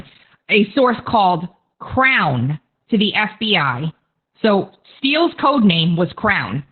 a source called Crown to the FBI. So Steele's code name was Crown.